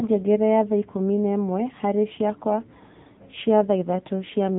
ngengere ya thaa ikumi na imwe hari cikwa cia thaa ithatũ cia